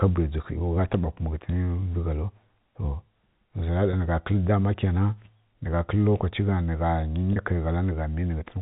ka buyadzǝ khi gha taɓa kum ghǝtǝni ndwughalau to ghǝzǝra sa nǝgha kǝlǝ dama ƙyǝna nǝ gha tsu mǝmi nǝ ghǝntinǝ